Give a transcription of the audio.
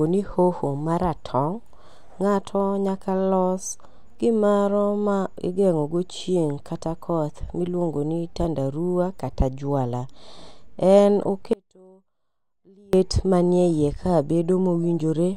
ni hoho maratong', Ng'ato nyaka los gimoro ma igeng'o go chieng' kata koth miluongo ni tandaruwa kata jwala. En oketo liet manie iye ka bedo mowinjore